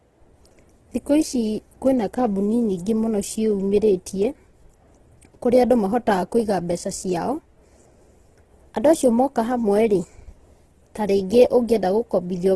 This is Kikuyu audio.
Thikũ ici kwĩ na kambuni nyingĩ mũno cĩyumĩrĩtie kũrĩa andũ mahotaga kũiga mbeca ciao. Andũ acio moka hamwe rĩ ta rĩngĩ ũngĩenda gũkombithio